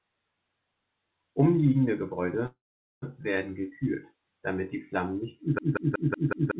Umliegende Gebäude werden gekühlt, damit die Flammen nicht